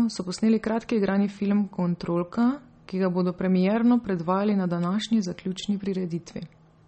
so posneli kratki igrani film Kontrolka, ki ga bodo premierno predvajali na današnji zaključni prireditvi.